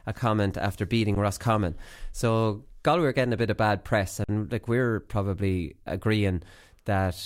a comment after beating Roscommon. So Galway are getting a bit of bad press, and like we're probably agreeing that